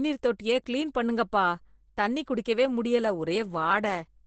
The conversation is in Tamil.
தண்ணீர் தொட்டிய க்ளீன் பண்ணுங்கப்பா தண்ணி குடிக்கவே முடியல, ஒரே வாட.